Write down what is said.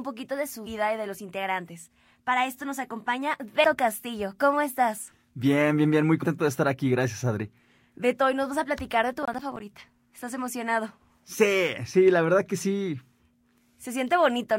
poquito de su vida y de los integrantes. Para esto nos acompaña Beto Castillo. ¿Cómo estás? Bien, bien, bien. Muy contento de estar aquí. Gracias, Adri. Beto, hoy nos vas a platicar de tu banda favorita. ¿Estás emocionado? Sí, sí, la verdad que sí. Se siente bonito,